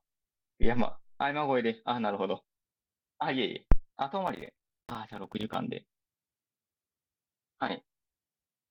山、あ、山越えで、あ、なるほど。あ、いえいえ。あ泊回りで。あ、じゃあ6時間で。はい。